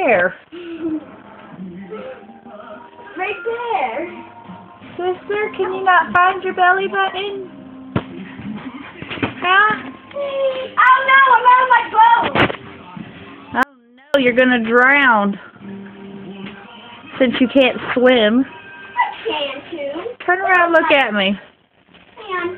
where? right there. Sister, can you not find your belly button? Huh? Oh no, I'm out of my boat. you're gonna drown. Since you can't swim. I can too. Turn around, look at me